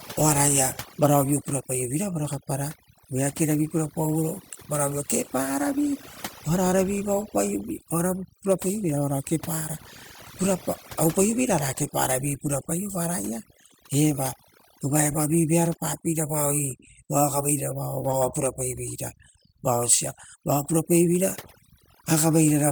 Oaraia varaovi puraparovera eakera vi keparavi oraravu oupaiveira oara pura paivera keparavi purapaive vara ia. Uva evoa vi vearo papeira vao agavairana oa pura paiveira, vao pura paivera agavairara oisia